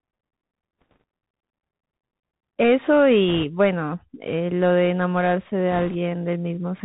Eso y bueno, eh, lo de enamorarse de alguien del mismo